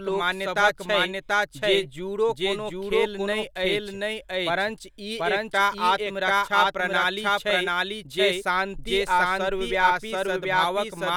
लोकसभक मान्यता छै जे जूडो कोनो खेल नहि अछि परञ्च ई एकटा आत्मरक्षा प्रणाली छै जे शान्ति आ सर्वव्यापी